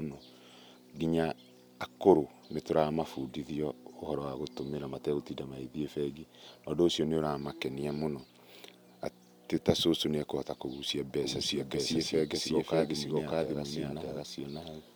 mũno nginya akũrũ nĩtũramabũndithia ũhoro wa gũtũmĩra mategũtinda magĩthie bengi na ũndũ ũcio nĩũramakenia mũno atĩ ta cucu nĩekũhota kũgũcia mbeca ciake ciĩ bengi cigoka thimũ-inĩ yake agaciona hau,